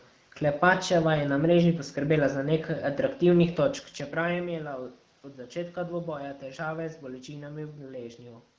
Klepačeva je na mreži poskrbela za nekaj atraktivnih točk, čeprav je imela od začetka dvoboja težave z bolečinami v gležnju.